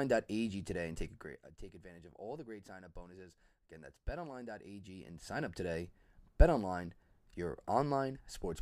betonline.ag today and take a great, uh, take advantage of all the great sign up bonuses. Again, that's betonline.ag and sign up today. BetOnline, your online sportsbook